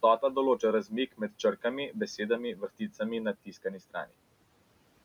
Gostota določa razmik med črkami, besedami, vrsticami na tiskani strani.